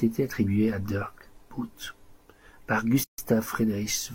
été attribués à Dirk Bouts par Gustav Friedrich